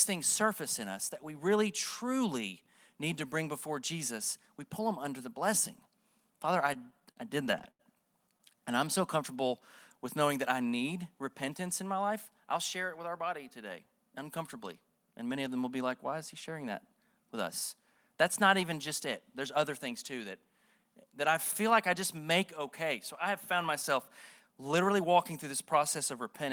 things surface in us that we really truly need to bring before Jesus, we pull them under the blessing. Father, I, I did that. And I'm so comfortable with knowing that I need repentance in my life. I'll share it with our body today, uncomfortably. And many of them will be like, why is he sharing that with us? that's not even just it. There's other things too that, that I feel like I just make okay. So I have found myself literally walking through this process of repentance